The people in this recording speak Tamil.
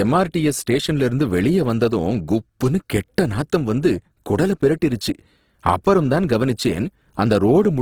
எம்ஆர்டிஎஸ் ஸ்டேஷன்ல இருந்து வெளிய வந்ததும் குப்புனு கெட்ட நாத்தம் வந்து குடல பிரட்டிருச்சு, அப்பறம் தான் கவனிச்சேன் அந்த ரோடு